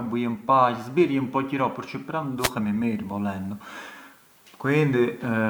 bujëm paqë, zbierjëm po qëro përçë pran duhemi mirë volendu, quindi